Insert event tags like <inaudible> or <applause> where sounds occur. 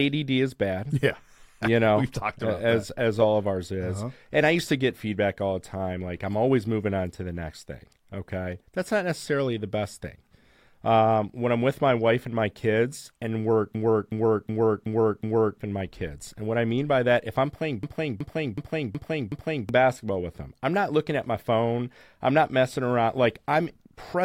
ADD is bad. Yeah you <laughs> know we've talked about as that. as all of ours is uh-huh. and i used to get feedback all the time like i'm always moving on to the next thing okay that's not necessarily the best thing um, when i'm with my wife and my kids and we're and my kids and what i mean by that if i'm playing basketball with him i'm not looking at my phone i'm not messing around like i'm present